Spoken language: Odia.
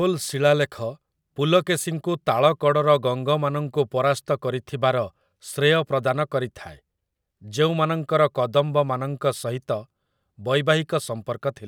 ଶିଳାଲେଖ ପୁଲକେଶିଙ୍କୁ ତାଳକଡ଼ର ଗଙ୍ଗମାନଙ୍କୁ ପରାସ୍ତ କରିଥିବାର ଶ୍ରେୟ ପ୍ରଦାନ କରିଥାଏ, ଯେଉଁମାନଙ୍କର କଦମ୍ବମାନଙ୍କ ସହିତ ବୈବାହିକ ସମ୍ପର୍କ